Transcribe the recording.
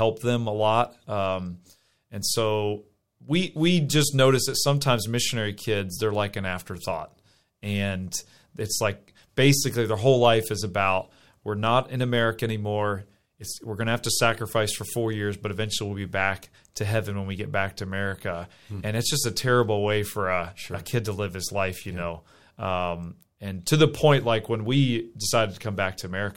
helped them a lot. Um, and so we we just notice that sometimes missionary kids they're like an afterthought, and it's like basically their whole life is about we're not in America anymore. It's, we're going to have to sacrifice for four years, but eventually we'll be back to heaven when we get back to America. Hmm. And it's just a terrible way for a, sure. a kid to live his life, you yeah. know. Um, and to the point, like when we decided to come back to America,